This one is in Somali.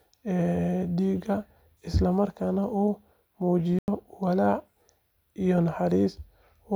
diiga, isla markaana uu mujiyo walaac iyo naxariis,